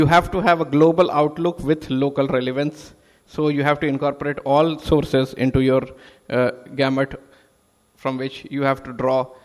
have to have a global outlook with local relevance. So you have to incorporate all sources into your uh, gamut from which you have to draw